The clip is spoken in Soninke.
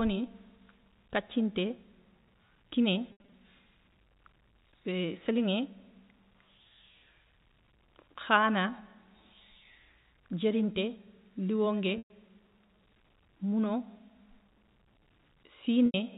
foni, kathinté, kiné, euuhh sélinŋé, khana, diérinté, louwongué, mouno, siné,